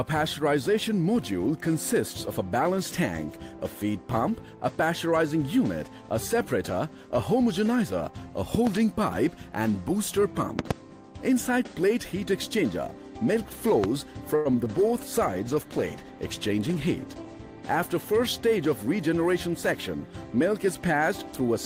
pasteurization module consists of a balanced tank, a feed pump, a pasteurizing unit, a separator, a homogenizer, a holding pipe and booster pump. Inside plate heat exchanger, milk flows from the both sides of plate exchanging heat. After first stage of regeneration section, milk is passed through a